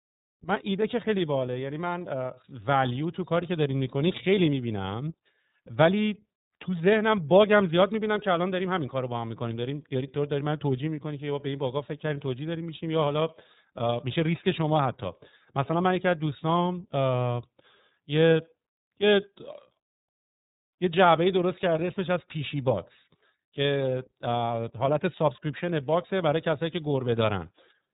من ایده که خیلی باله یعنی من ولیو تو کاری که دارین میکنی خیلی میبینم ولی تو ذهنم باگم زیاد میبینم که الان داریم همین کارو با هم میکنیم داریم یاری تو داریم من توجیه میکنی که یا به این باگا فکر کردیم توجیه داریم میشیم یا حالا میشه ریسک شما حتی مثلا من یکی از دوستام یه یه یه جعبه درست کرده اسمش از پیشی باکس که حالت سابسکریپشن باکسه برای کسایی که گربه دارن